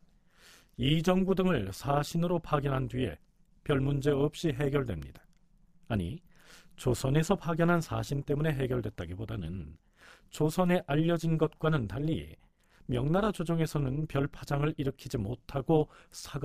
이정구 등을 사신으로 파견한 뒤에 별 문제 없이 해결됩니다. 아니, 조선에서 파견한 사신 때문에 해결됐다기보다는 조선에 알려진 것과는 달리 명나라 조정에서는 별 파장을 일으키지 못하고